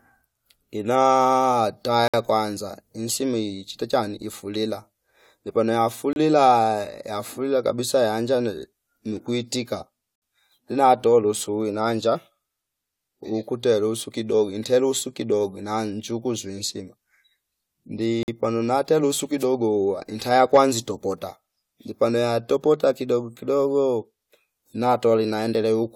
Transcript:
inaa taya kwanza insimi chite cha ifulela ipano ifulila yafulila kabisa yanjane nukuitika ilatolo lusuiwi nanja ukute lusu kidogo intelusu kidogo na njuku zwi nsima ndi pano na telu lusu kidogo intaya kuwa nzito potopa dikwanaya topota kidogo kidogo natoli naendele